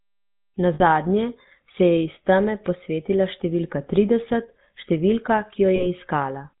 Nazadnje se je iz teme posvetila številka trideset, številka, ki jo iskala.